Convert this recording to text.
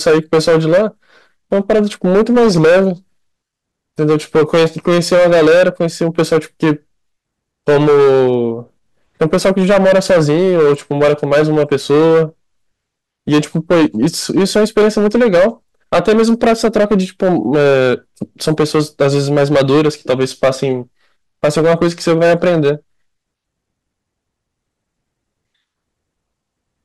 saí com o pessoal de lá, foi uma parada, tipo, muito mais leve, entendeu? Tipo, eu conheci, conheci uma galera, conheci um pessoal, tipo, que, como... Tem um pessoal que já mora sozinho, ou, tipo, mora com mais uma pessoa. E, é, tipo, pô, isso, isso é uma experiência muito legal. Até mesmo pra essa troca de, tipo, um, é, são pessoas, às vezes, mais maduras, que talvez passem, passem alguma coisa que você vai aprender.